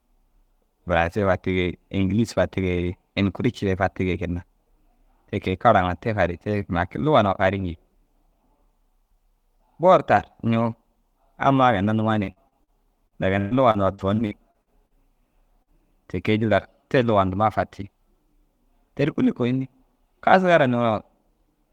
Furase ru fatigii îŋgilis fatigei ini kuri cire fatigei ginna te ke- i karaa ŋa te farii. Te ma kii luga numa fariiñii. Boo ru tar ñoo ammaa ginna nuwa ni inda ginna luga nduma turon ni. Ti kee jillar te luga nduma fatii. Te ru kûlli koo înni? Kasiga ara niyaa waa